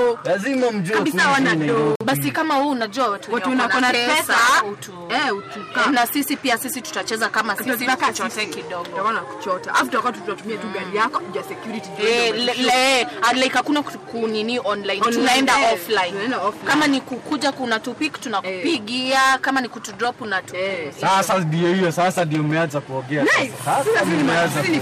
lazima mjue kabisa, wana do. Basi kama wewe unajua watu watu na pesa eh, utuka na sisi pia, sisi tutacheza kama sisi tuchote kidogo, tutaona kuchota, afu tutakuwa tutatumia tu gari mm. yako ya security eh, le, eh, ah, like hakuna kunini online, eh, tunaenda offline. Kama ni kukuja kuna tupik tunakupigia, eh. kama ni kutudrop unatupigia. Sasa ndio hiyo, sasa ndio umeanza kuongea. Sasa ni